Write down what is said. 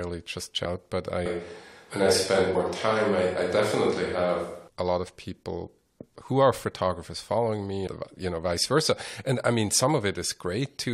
rarely. Just check out. But I, when I spend more time, I, I definitely have a lot of people who are photographers following me the, you know vice versa and i mean some of it is great too